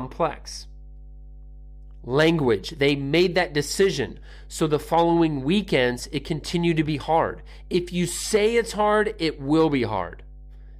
complex language. They made that decision. So the following weekends, it continued to be hard. If you say it's hard, it will be hard.